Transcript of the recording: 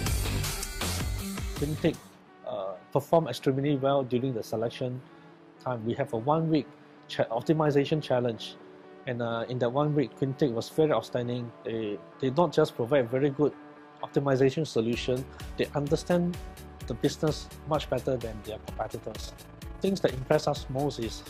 Quintiq performed extremely well during the selection time. We have a one week cha optimization challenge. And uh, in that one week, Quintiq was very outstanding. They, they not just provide very good optimization solution, they understand the business much better than their competitors. Things that impress us most is